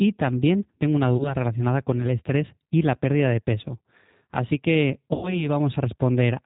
y también tengo una duda relacionada con el estrés y la pérdida de peso. Así que vamos a responder